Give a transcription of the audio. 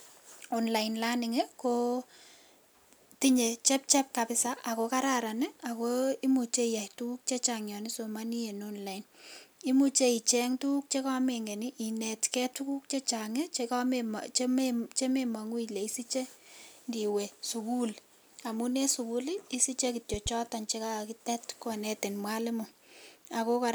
online learning ii ko tinye chepchep kabisa ako kararan ii ako imuche iyai tukuk che chang yon isomoni en online, imuche icheng tukuk che kamengen ii inetkei tukuk che chang ii chememongu ile isiche ngiwe sukul, amun en sukul ii isiche kityo choton che kakitet konetin mwalimu, ako kora